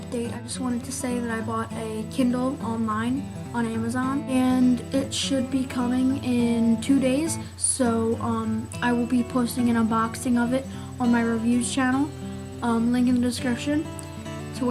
update. I just wanted to say that I bought a Kindle online on Amazon and it should be coming in two days. So um, I will be posting an unboxing of it on my reviews channel. Um, link in the description to